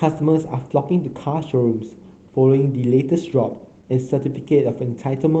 customers are flocking to car showrooms following the latest drop in certificate of entitlement